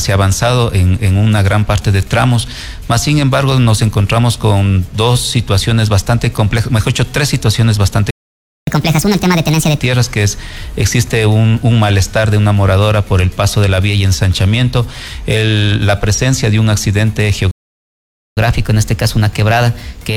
se ha avanzado en, una gran parte de tramos, mas sin embargo nos encontramos con dos situaciones bastante complejas, mejor dicho, tres situaciones bastante complejas. Uno, el tema de tenencia de tierras, que es existe un, malestar de una moradora por el paso de la vía y ensanchamiento, la presencia de un accidente geográfico, en este caso una quebrada,